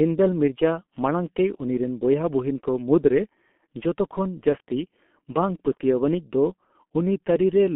ᱦᱤᱱᱫᱟᱞ ᱢᱤᱨᱡᱟ, ᱢᱟᱲᱟᱝᱛᱮ ᱩᱱᱤᱨᱮᱱ ᱵᱚᱭᱦᱟ ᱵᱚᱦᱤᱱ ᱠᱚ ᱢᱩᱫᱽ ᱨᱮ ᱡᱚᱛᱚᱠᱷᱚᱱ ᱡᱟᱹᱥᱛᱤ ᱵᱟᱝ ᱯᱟᱹᱛᱤᱭᱟᱹᱱᱤᱡ ᱫᱚ ᱩᱱᱤ ᱛᱟᱹᱨᱤ ᱨᱮ